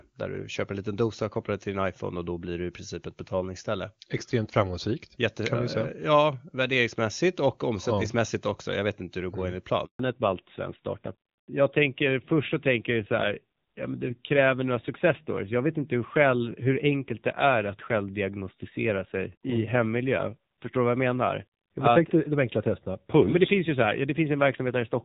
där du köper en liten dosa kopplad till din iPhone och då blir du i princip ett betalningsställe. Extremt framgångsrikt, Jätte, kan vi säga. Ja, värderingsmässigt och omsättningsmässigt ja. också. Jag vet inte hur det går mm. enligt plan, men ett balt svenskt startup. Jag tänker, först så tänker jag så här, ja, men det kräver några success stories. Jag vet inte hur, själv, hur enkelt det är att självdiagnostisera sig mm. i hemmiljö. Förstår du vad jag menar? Jag att, tänkte de enkla testerna, puls. Men det finns ju så här, det finns en verksamhet här i Stockholm